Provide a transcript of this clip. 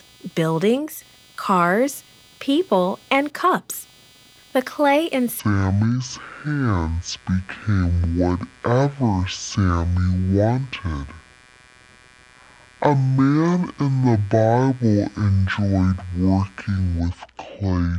buildings, cars, people, and cups. The clay in Sammy's hands became whatever Sammy wanted. A man in the Bible enjoyed working with clay